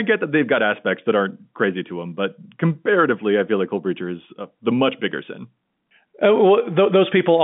get that they've got aspects that aren't crazy to them, but comparatively, I feel like Hullbreacher is uh, the much bigger sin. Uh, well, th- those people